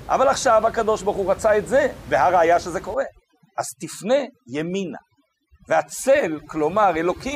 אבל עכשיו הקדוש ברוך הוא רצה את זה, והראיה שזה קורה. אז תפנה ימינה. והצל, כלומר אלוקים,